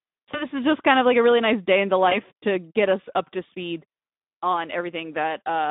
so this is just kind of like a really nice day in the life to get us up to speed on everything that uh